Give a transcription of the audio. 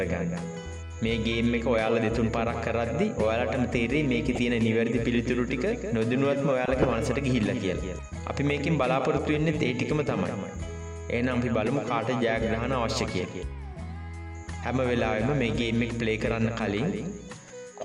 කරගන්න. මේ ගේම් එක ඔයාල දෙතුන් පරක් කරද්දි ඔයාලටම තේරේ මේක තියෙන නිවැරදි පිළිතුරු ටික නොදනුවත්ම ඔයාලගේ වනසට ගිහිල්ල කියල. අපි මේකින් බලාපොරොත්තු වෙන්නේ තේටිකම තමයි. ඒනම් අපි බලමු කාට ජයග්‍රහණ අවශ්‍ය කිය. හැම වෙලාවෙම මේ ගේම් එක ප්ලේ කරන්න කලින්